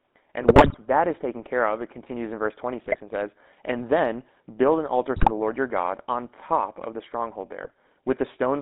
And once that is taken care of, it continues in verse 26 and says, And then build an altar to the Lord your God on top of the stronghold there, with the stones